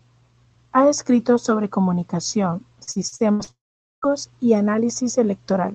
Ha escrito sobre comunicación, sistemas políticos y análisis electoral.